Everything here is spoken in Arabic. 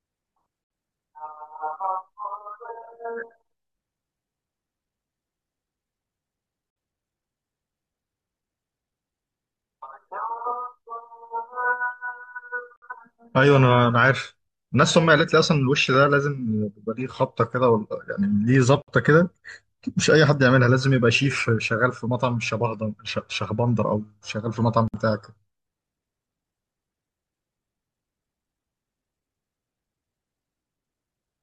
ايوه انا انا عارف الناس هم قالت لي اصلا الوش ده لازم يبقى ليه خبطه كده ولا يعني ليه ظبطه كده مش اي حد يعملها لازم يبقى شيف شغال في مطعم شبهدر ش- شهبندر او شغال في مطعم بتاعك